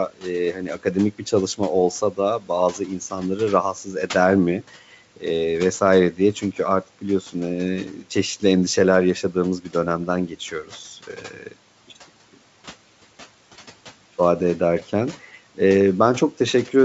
e, hani akademik bir çalışma olsa da bazı insanları rahatsız eder mi? E, vesaire diye. Çünkü artık biliyorsun e, çeşitli endişeler yaşadığımız bir dönemden geçiyoruz. e, ifade ederken. E, ben çok teşekkür